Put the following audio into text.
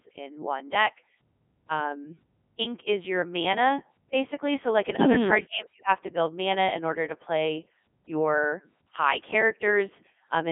in one deck. Um, ink is your mana basically. So, like in mm. other hmm. card games, you have to build mana in order to play your high characters. Um,